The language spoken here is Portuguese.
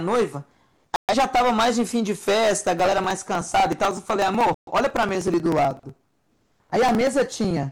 noiva, já tava mais em fim de festa, a galera mais cansada e tal, eu falei, amor, olha pra mesa ali do lado. Aí a mesa tinha